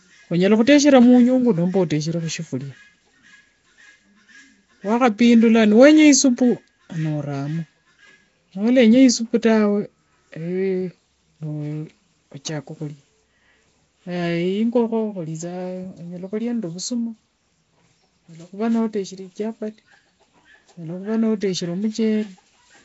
onyala khuteshera munyungu nomba otekhere mushifuria, niwakhapindula niwenya isupu noramo, nolenya isupu tawe nochaka khuria. Naye ingokho khuchakanga khuria nde vusuma, onyala khuva noteshere chapati onyala khuva noteshere chapati.